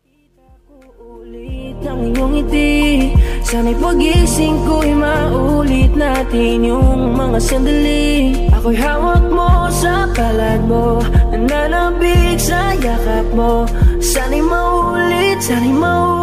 makita ko ulit ang iyong ngiti Sana'y pagising ko'y maulit natin yung mga sandali Ako'y hawak mo sa palad mo Nananabig sa yakap mo Sana'y maulit, sana'y maulit